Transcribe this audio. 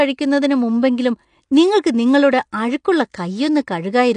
കഴിക്കുന്നതിന് മുമ്പെങ്കിലും നിങ്ങൾക്ക് നിങ്ങളുടെ അഴുക്കുള്ള കൈയൊന്നു കഴുകായിരുന്നു.